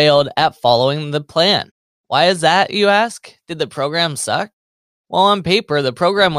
failed at following the plan. Why is that, you ask? Did the program suck? Well, on paper, the program